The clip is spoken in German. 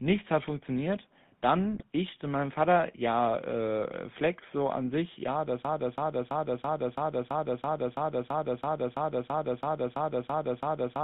nichts hat funktioniert. Dann ich zu meinem Vater, ja, äh, Flex so an sich, ja, dass ähm,